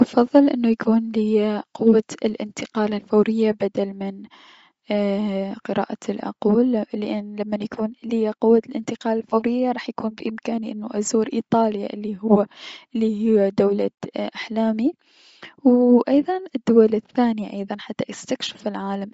افضل انو يكون ليا قوة الأنتقال الفوري بدل من قراءة العقول لأن لمن يكون عندي قوة الأنتقال الفورية راح يكون بأمكاني انو ازور ايطاليا الي هي دولة احلامي و ايضا الدول الثانية ايضا حتى استكشف العالم